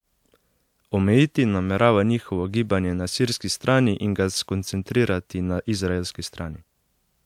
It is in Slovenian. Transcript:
Omejiti namerava njihovo gibanje na sirski strani in ga skoncentrirati na izraelski strani.